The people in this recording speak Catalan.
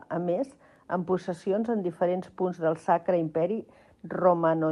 a més, amb possessions en diferents punts del Sacre Imperi